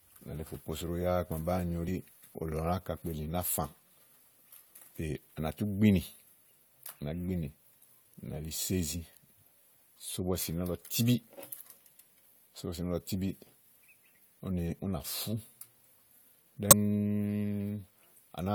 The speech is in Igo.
à nà yili fò posro yá iku ma bàáa nyu òlò lɔ náka kplelinì náàfa tè ànà tú gbìnì, à nàá gbìnì à nà tú so ízi à nà só bɔ̀sì nɔ̀lɔ tíbí, à nà só bɔ̀sì nɔ̀lɔ tíbí úni ú nà fú ɖɛ́ŋúúú, à nàá